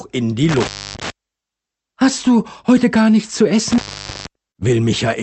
in die Hast du heute gar nichts zu essen? will Michaela